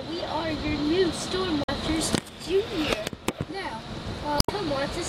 we are your new storm watchers, Junior. Now, uh, come watch us